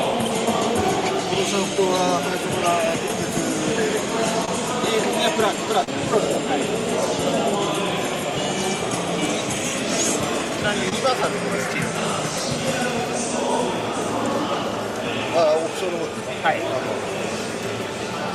このフトは最初からプラプラはいのチーああオプションはい